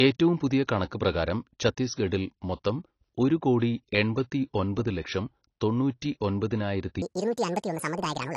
ഏറ്റവും പുതിയ കണക്ക് പ്രകാരം ഛത്തിസ്ഗഡിൽ മൊത്തം ഒരു കോടി, എൺപത്തി ഒമ്പത് ലക്ഷം, തൊണ്ണൂറ്റി ഒമ്പതിനായിരത്തി, ഇരുന്നൂറ്റി അമ്പത്തിയൊന്ന് സമ്മതിദായകരാണ് ഉള്ളത്.